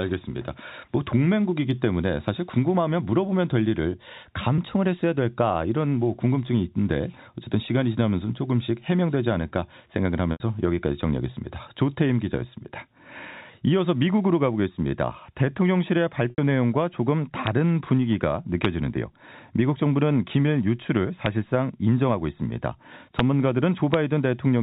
알겠습니다. 뭐 동맹국이기 때문에 사실 궁금하면 물어보면 될 일을 감청을 했어야 될까 이런 뭐 궁금증이 있는데 네. 어쨌든 시간이 지나면서 조금씩 해명되지 않을까 생각을 하면서 여기까지 정리하겠습니다. 조태임 기자였습니다. 이어서 미국으로 가보겠습니다. 대통령실의 발표 내용과 조금 다른 분위기가 느껴지는데요. 미국 정부는 기밀 유출을 사실상 인정하고 있습니다. 전문가들은 조 바이든 대통령의